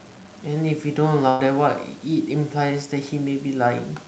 and if we don't allow that what it implies is that he may be lying